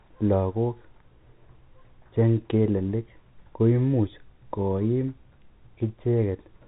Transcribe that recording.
lokok che ngelelik koimuch koim icheket